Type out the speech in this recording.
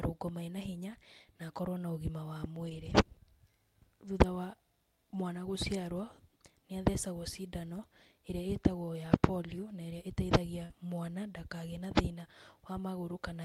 marũngo mena hinya na akorwo na ũgima wa mwĩrĩ. Thutha wa mwana gũciarwo nĩ athecagwo cindano ĩrĩa ĩtagwo ya Polio, na ĩrĩa ĩteithagia mwana ndakagĩe na thĩna wa magũrũ kana